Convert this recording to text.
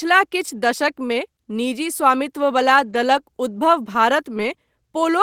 पिछला किछु दशकमे निजी स्वामित्व बला दलक उद्भव भारतमे पोलोक